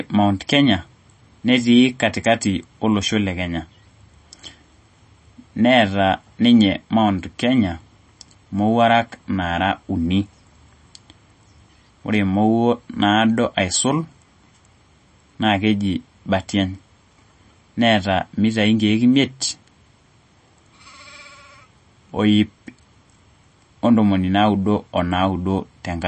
my Kenya, netii katikati olosho le Kenya. neeta ninye my Kenya imowuarak naara, uni. ore emowuo naara uni, ore emowuo naado aisul naa keji mpatiany. neeta mitai nkeek imiet oip ontomoni naudo o naaduo,